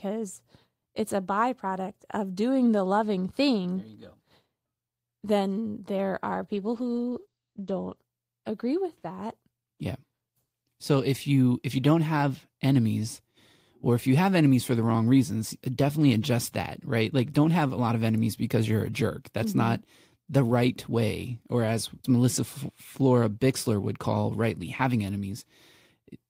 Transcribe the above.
because it's a byproduct of doing the loving thing. There you go. Then there are people who don't agree with that. Yeah. So if you if you don't have enemies or if you have enemies for the wrong reasons, definitely adjust that, right? Like don't have a lot of enemies because you're a jerk. That's mm-hmm. not the right way or as Melissa Florer-Bixler would call rightly having enemies.